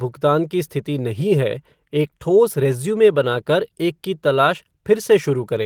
भुगतान की स्थिति नहीं है, एक ठोस रेज़्यूमे बनाकर एक की तलाश फिर से शुरु करें।